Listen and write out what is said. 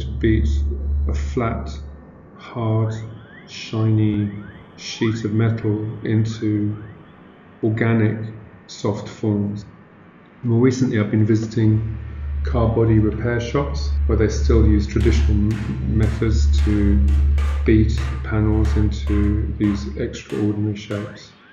to beat a flat, hard, shiny sheet of metal into organic, soft forms. More recently, I've been visiting car body repair shops where they still use traditional methods to beat panels into these extraordinary shapes